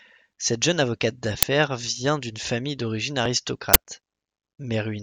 Cette jeune avocate d'affaires vient d'une famille d'origine aristocrate, mais ruinée.